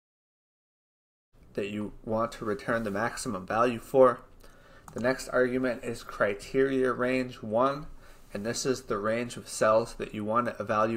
and this is the range that you want to return the maximum value for. The next argument is criteria range 1, and this is the range of cells that you want to evaluate